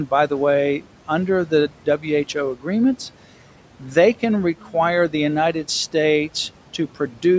by the way, under the WHO agreements, they can require the United States to produce